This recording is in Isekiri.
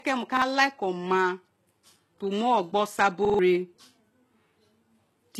kẹrẹn mo ka like oma ti o ka mu ọghọ gbẹ osa biri ọre ti